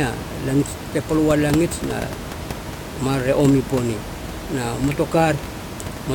mia langits, te polo ua langits na maroro e omi poni. Na motokar,